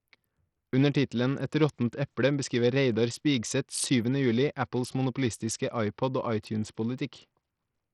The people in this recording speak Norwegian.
Under tittelen "Et råttent eple" beskriver Reidar Spigseth 7. juli Apples monopolistiske iPod- og iTunes-politikk.